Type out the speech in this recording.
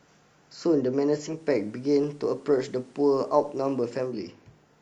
soon the menacing pack began to approach the poor outnumber family